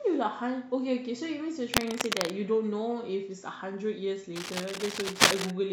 you like hunt you trying to say that you don't know it is a hundred years later then you so start Googling